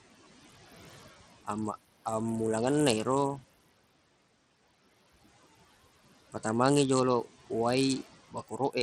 amma- ammulangenna ero patamangngi joloq wai bakoroq